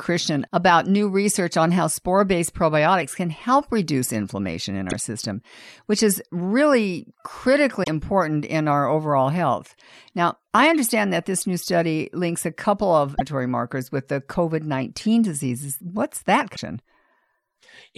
Krishnan about new research on how spore based probiotics can help reduce inflammation in our system, which is really critically important in our overall health. Now, I understand that this new study links a couple of inflammatory markers with the COVID 19 diseases. What's that connection?